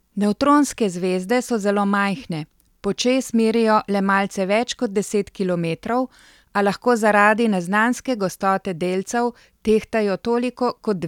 Nevtronske zvezde so zelo majhne, počez merijo le malce več kot deset kilometrov, a lahko zaradi neznanske gostote delcev tehtajo toliko kot